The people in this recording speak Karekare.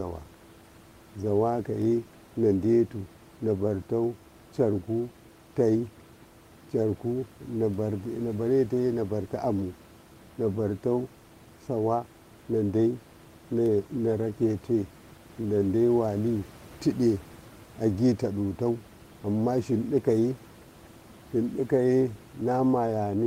zawakaye nadoto caroku teyi caraku nabarete nabarete amu nabartu sawa nadei narakete na dawali tida ajitautte amman mashidakaye hinɗakaye.